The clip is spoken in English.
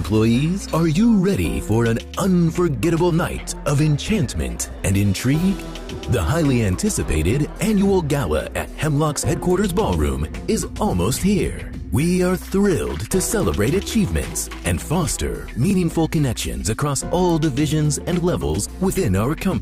employees. Are you ready for an unforgettable night of enchantment and intrigue? The highly anticipated annual gala at Hemlock's headquarters ballroom is almost here. We are thrilled to celebrate achievements and foster meaningful connections across all divisions and levels within our